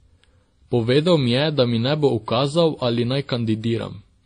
Povedal mi je, da mi ne bo ukazal ali naj kandidiram.